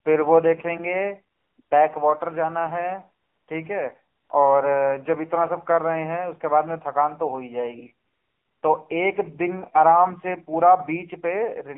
फिर वो देखेंगे बैक वाटर जाना है ठीक है और अ, जब इतना सब कर रहे हैं उसके बाद में थकान तो हो ही जाएगी तो एक दिन आराम से पूरा बीच पे